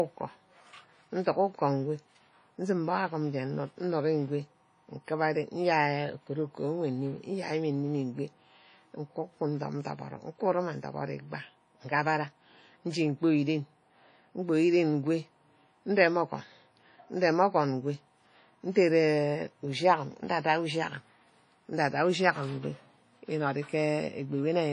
ukoh. nduck ukoh ngo. nsump borho agim nje nnud. nnude ngwe nkuba ren nyaí okuroko nnime. nyai mme nnime ngo nkuku ngup doboro. nkwo amen ngupe doboro igwaha. nguhara íje mpoí ren ngwe. ndem ogwon. ndem ogwon ngo ndere ushi am. ndiadia ushinagam. ndia-dia ushi-agam ugo. ínorrí ke egbi wí ínemine